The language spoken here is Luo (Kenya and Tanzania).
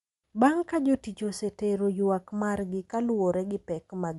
Bang` ka jotich osetero ywak margi kaluwore gi pek